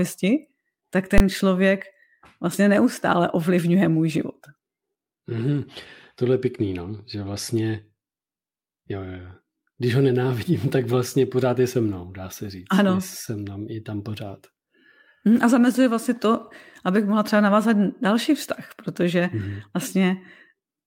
nenávisti, tak ten člověk vlastně neustále ovlivňuje můj život. Mm-hmm. Tohle je pěkný, no, že vlastně jo, jo, jo. Když ho nenávidím, tak vlastně pořád je se mnou, dá se říct. Ano. Je jsem tam, je tam pořád. Mhm, a zamezuje vlastně to, abych mohla třeba navázat další vztah, protože mm-hmm. vlastně